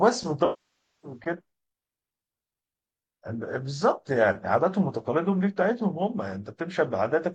بس طبعا كده بالظبط يعني عاداتهم وتقاليدهم دي بتاعتهم هم يعني انت بتمشي بعاداتك